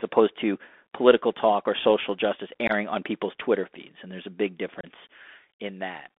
opposed to political talk or social justice airing on people's Twitter feeds. And there's a big difference in that.